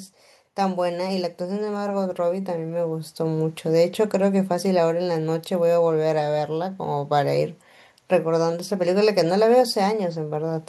es tan buena y la actuación de Margot Robbie también me gustó mucho. De hecho, creo que fácil ahora en la noche voy a volver a verla como para ir recordando esa película que no la veo hace años, en verdad.